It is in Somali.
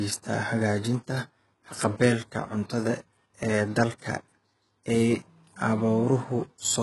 geysta hagaajinta haqab-beelka cuntada ee dalalka ay abaaruhu